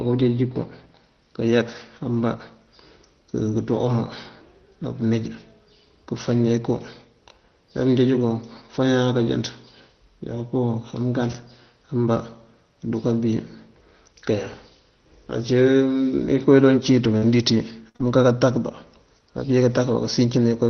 Këdoo jeej inko kayak ambá, këënţú omo náam pëníj këëfañëna iko. Uler ujeejunk këëfañaa kënjënt iko yunk këngant ambá keruka bir këënkayan. Uncí inkoo iloŋ cínţil indíiţiyi amënká kátakëba, amënjeej kátakëba pësíncëna inko